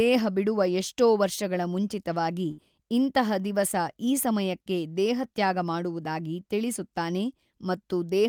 ದೇಹ ಬಿಡುವ ಎಷ್ಟೊ ವರ್ಷಗಳ ಮುಂಚಿತವಾಗಿ ಇಂತಹ ದಿವಸ ಈ ಸಮಯಕ್ಕೆ ದೇಹತ್ಯಾಗ ಮಾಡುವುದಾಗಿ ತಿಳಿಸುತ್ತಾನೆ ಮತ್ತು